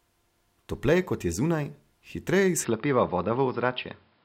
Topleje kot je zunaj, hitreje izhlapeva voda v ozračje.